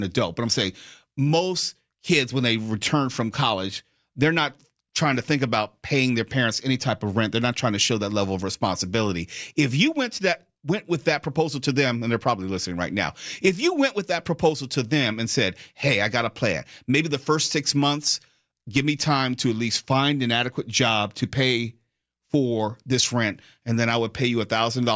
adult, but I'm saying most kids when they return from college, they're not trying to think about paying their parents any type of rent. They're not trying to show that level of responsibility. If you went to that went with that proposal to them, and they're probably listening right now. If you went with that proposal to them and said, "Hey, I got a plan," maybe the first six months give me time to at least find an adequate job to pay for this rent and then i would pay you a thousand